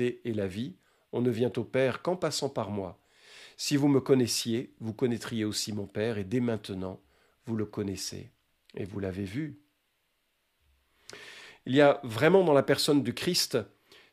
et la vie, on ne vient au Père qu'en passant par moi. Si vous me connaissiez, vous connaîtriez aussi mon Père, et dès maintenant, vous le connaissez, et vous l'avez vu. Il y a vraiment dans la personne du Christ